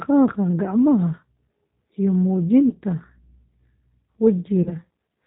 dhaqdhaqaaqa gacmaha iyo muujinta wejiga